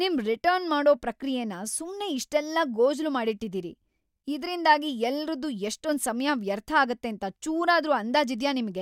ನಿಮ್ ರಿಟರ್ನ್ ಮಾಡೋ ಪ್ರಕ್ರಿಯೆನ ಸುಮ್ನೆ ಇಷ್ಟೆಲ್ಲ ಗೋಜಲು ಮಾಡಿಟ್ಟಿದೀರಿ, ಇದ್ರಿಂದಾಗಿ ಎಲ್ರದ್ದೂ ಎಷ್ಟೊಂದ್ ಸಮಯ ವ್ಯರ್ಥ ಆಗತ್ತೇಂತ ಚೂರಾದ್ರೂ ಅಂದಾಜಿದ್ಯಾ ನಿಮ್ಗೆ?!